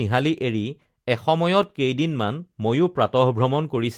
নিহালি এৰি এসময়ত কেইদিনমান ময়ো প্ৰাতঃভ্ৰমণ